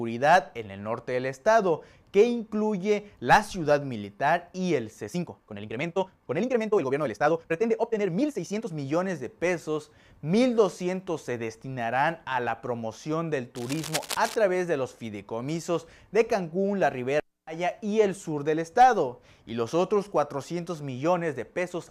seguridad en el norte del estado, que incluye la ciudad militar y el C5. Con el incremento con el incremento, el gobierno del estado pretende obtener 1.600 millones de pesos, 1.200 se destinarán a la promoción del turismo a través de los fideicomisos de Cancún, la Ribera, y el sur del estado, y los otros 400 millones de pesos